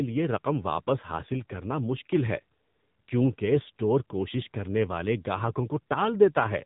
لیے رقم واپس حاصل کرنا مشکل ہے کیونکہ اسٹور کوشش کرنے والے گاہکوں کو ٹال دیتا ہے۔